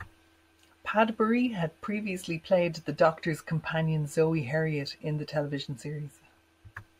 Padbury had previously played the Doctor's companion Zoe Herriot in the television series.